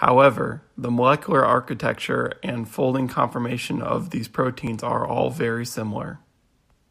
However, the molecular architecture and folding conformation of these proteins are all very similar.